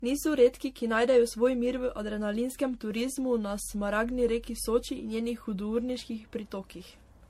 Niso redki, ki najdejo svoj mir v adrenalinskem turizmu na smaragdni reki Soči in njenih hudourniških pritokih.